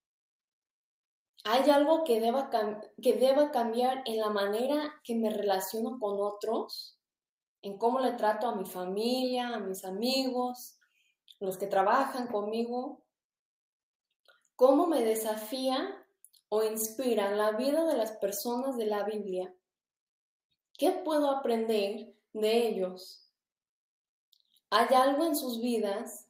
¿Hay algo que deba, que deba cambiar en la manera que me relaciono con otros? ¿En cómo le trato a mi familia, a mis amigos, los que trabajan conmigo? ¿Cómo me desafía o inspiran la vida de las personas de la Biblia? ¿Qué puedo aprender de ellos? ¿Hay algo en sus vidas